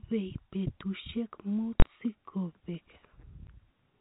ibei betushek mut sikobek.